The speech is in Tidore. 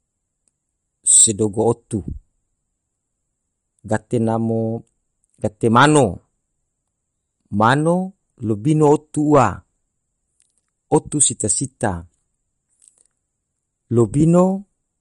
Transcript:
se dogo otu, gate namo gate mano, mano lobino otu ua otu sita sita lobino